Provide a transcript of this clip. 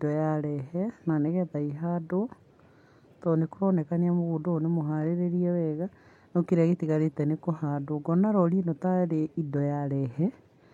yarehe na nĩgetha ihandwo, to nĩ kũronekania mũgũnda ũyũ nĩ mũharĩrĩrie wega no kĩrĩa gĩtigarĩte nĩ kũhandwo. Ngona rori ĩno tarĩ indo yarehe,